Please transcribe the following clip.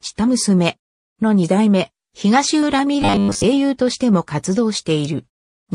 ー、知多娘の二代目、東浦未来の声優としても活動している。